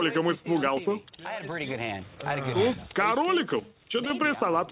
короликом испугался? Ну, с короликом? Что ты пристал,